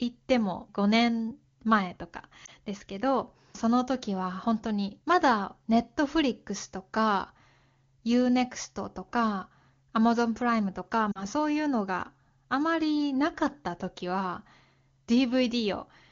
言っても5年前とかですけどその時は本当にまだネットフリックスとか UNEXT とか Amazon プライムとか、あ、そういうのがあまりなかった時は DVD を